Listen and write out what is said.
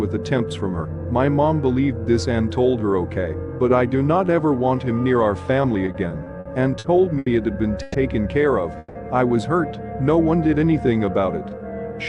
with attempts from her. My mom believed this and told her okay, but I do not ever want him near our family again, and told me it had been taken care of, I was hurt, no one did anything about it.